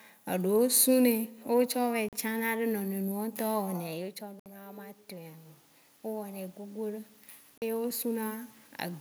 Eɖeo sunɛ o tsã o vɛetsã na nɔme wo ŋtɔ o wɔ nɛ e o tsɔ wa ma atɔea me. O wɔnɛ gbogbo ɖe e o su na